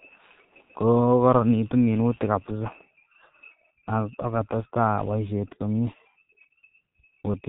Ko koronitu minutik kabisa ak kotesetai boisiet komie ot